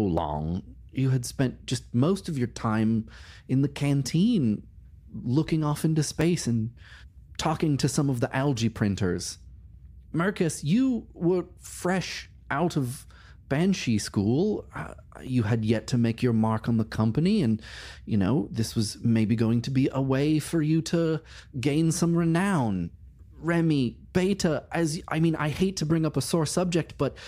long. You had spent just most of your time in the canteen, looking off into space and talking to some of the algae printers. Marcus, you were fresh out of Banshee school. Uh, you had yet to make your mark on the company, and, you know, this was maybe going to be a way for you to gain some renown. Remy, Beta, as I mean, I hate to bring up a sore subject, but